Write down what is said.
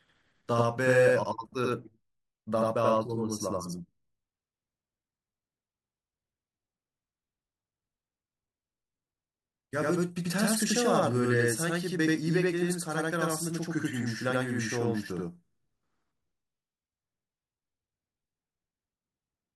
Dabbe 6 Dabbe altı olması lazım. Ya böyle bir ters köşe vardı böyle. Sanki be- iyi beklediğimiz karakter aslında çok kötüymüş falan gibi bir şey olmuştu.